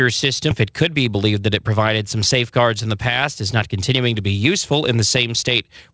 system, if it could be believed that it provided some safeguards in the past, is not continuing to be useful in the same state